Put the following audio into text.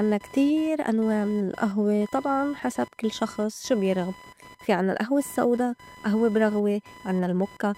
عنّا كتير أنواع من القهوة طبعاً حسب كل شخص شو بيرغب في عنّا القهوة السودا، قهوة برغوة، عنّا الموكّا،